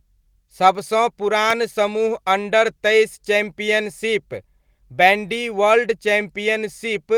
सबसँ पुरान समूह अण्डर तेइस चैम्पियनशिप, बैण्डी वर्ल्ड चैम्पियनशिप